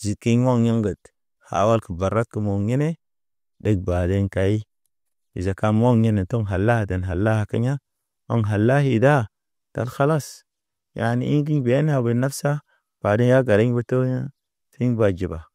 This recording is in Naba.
Ziki mɔŋ yaŋ ŋged, hawalk barak mɔŋ yene, ɗeg baden kay, izakan mɔŋ yene tɔŋ a laden a lakiya̰. Ɔŋ ha lay da kalas, yani ḭgiŋ be ne aw be nap sa. Badiŋ ya gariŋ oto ya̰ fiŋ ba jiba.